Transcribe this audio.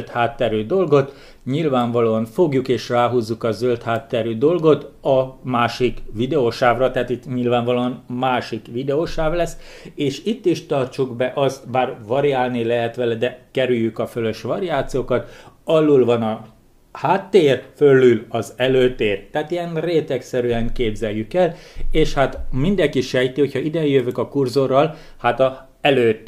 hátterű dolgot, nyilvánvalóan fogjuk és ráhúzzuk a zöld hátterű dolgot a másik videósávra, tehát itt nyilvánvalóan másik videósáv lesz, és itt is tartsuk be azt, bár variálni lehet vele, de kerüljük a fölös variációkat, alul van a háttér fölül az előtér. Tehát ilyen rétegszerűen képzeljük el, és hát mindenki sejti, hogyha ide jövök a kurzorral, hát a előtér,